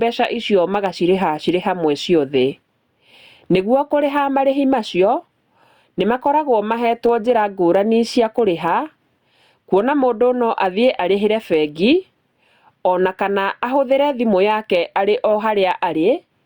mbeca icio magacirĩha cirĩ hamwe ciothe, nĩguo kũrĩha marĩhi macio, nĩ makoragwo mahetwo njĩra ngũrani cia kũrĩha, kuona mũndũ no athiĩ arĩhĩre bengi, ona kana ahũthĩre thimũ yake arĩ o harĩa arĩ,